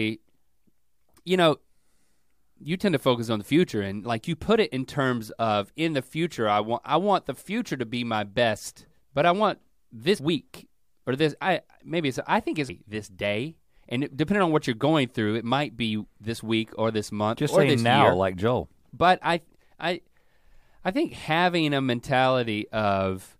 you know, you tend to focus on the future and like you put it in terms of in the future I want I want the future to be my best but I want this week or this I maybe it's I think it's say this day and depending on what you're going through it might be this week or this month just or this now year. like Joel but I I I think having a mentality of